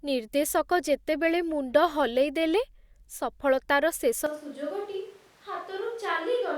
ନିର୍ଦ୍ଦେଶକ ଯେତେବେଳେ ମୁଣ୍ଡ ହଲେଇଦେଲେ, ସଫଳତାର ଶେଷ ସୁଯୋଗଟି ହାତରୁ ଚାଲିଗଲା।